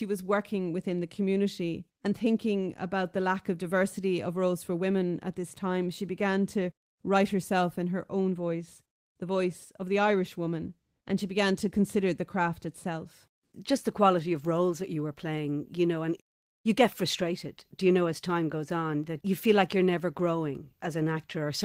was working within the community and thinking about the lack of diversity of roles for women at this time, she began to write herself in her own voice, the voice of the Irish woman, and she began to consider the craft itself. Just the quality of roles that you were playing, you know, and you get frustrated, do you know, as time goes on, that you feel like you're never growing as an actor, or